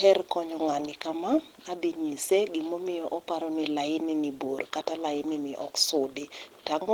aher konyo ng'ani ka ma, adhi ny'ise gi ma omiyo oparo ni laini ni bor kata laini ni ok sudi to ang'o